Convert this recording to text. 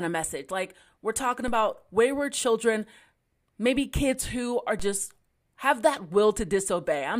of message. Like we're talking about wayward children, maybe kids who are just have that will to disobey. I'm